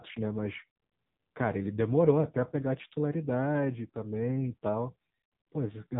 né? Mas Cara, ele demorou até a pegar a titularidade também e tal. Pô, esse